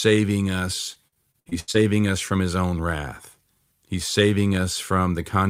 saving us. He's saving us from his own wrath. He's saving us from the